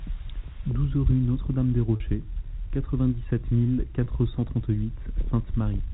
douze rue Notre Dame des Rochers, quatre-vingt-dix-sept mille quatre cent trente-huit Sainte-Marie